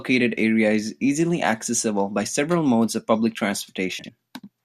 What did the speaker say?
located area is easily accessible by several modes of public transportation.